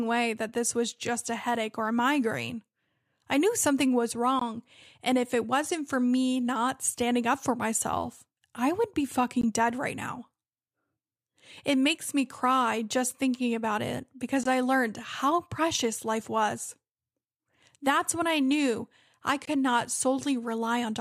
way that this was just a headache or a migraine. I knew something was wrong, and if it wasn't for me not standing up for myself, I would be fucking dead right now. It makes me cry just thinking about it because I learned how precious life was. That's when I knew I could not solely rely on